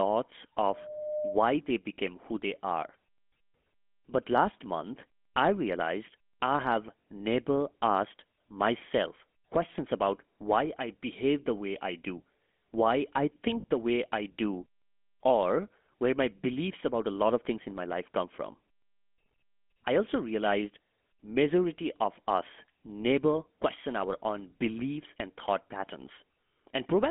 dots of why they became who they are. But last month, I realized I have never asked myself questions about why I behave the way I do, why I think the way I do, or where my beliefs about a lot of things in my life come from. I also realized majority of us never question our own beliefs and thought patterns. And probably